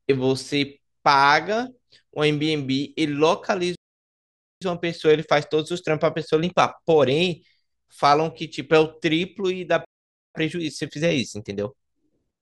e você paga o Airbnb e localiza uma pessoa, ele faz todos os trampos para a pessoa limpar. Porém, falam que tipo é o triplo e dá prejuízo se você fizer isso, entendeu?